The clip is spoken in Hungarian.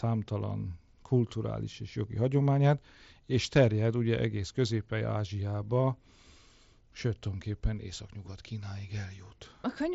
számtalan kulturális és jogi hagyományát, és terjed ugye egész Közép-Ázsiába, sőt, tulajdonképpen Észak-Nyugat Kínáig eljut. A könyved